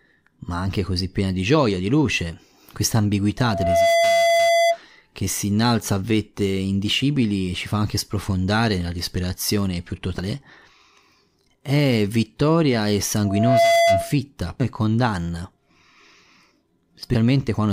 ma anche così piena di gioia, di luce, questa ambiguità dell'esistenza, che si innalza a vette indicibili e ci fa anche sprofondare nella disperazione più totale, è vittoria e sanguinosa sconfitta, e condanna. Specialmente quando